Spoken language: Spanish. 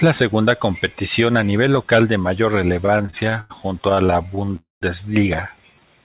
la segunda competición a nivel local de mayor relevancia junto a la Bundesliga.